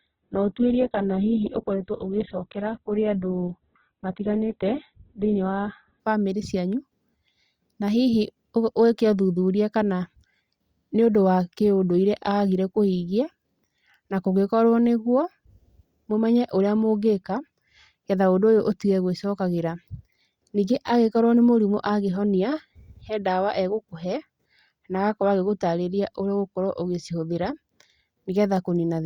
na ũtwĩrie kana hihi ũkoretũo ũgĩcokera kũrĩ andũ, matiganĩte, thĩinĩ wa bamĩrĩ cianyu, na hihi wĩke ũthuthuria kana nĩũndũ wa kĩũndũire agire kũhingia, na kũngĩkorũo nĩguo, mũmenye ũrĩa mũngĩka, nĩgetha ũndũ ũyũ ũtige gwĩcokagĩra. Ningĩ angĩkoruo nĩ mũrimũ angĩhonia, he ndawa egũkũhe, na agakorũo agĩgũtarĩria ũrĩa ũgũkorũo ũgĩcihũthĩra, nĩgetha kũnina